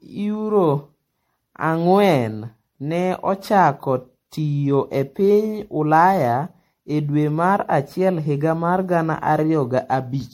Euro ang'wen ne ochako tiyo e piny Ulaya e dwe mar achiel higa mar gana ariyo gi abich.